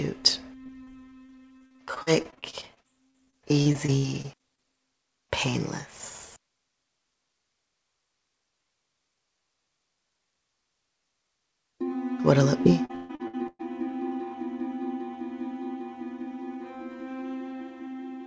shoot. Quick, easy, painless. What'll it be?